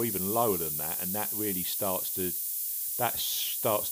even lower than that and that really starts to that starts to